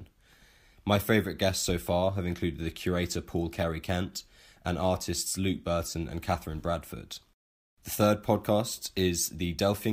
My favourite guests so far have included the curator Paul Carey Kent and artists Luke Burton and Catherine Bradford. The third podcast is the Delphian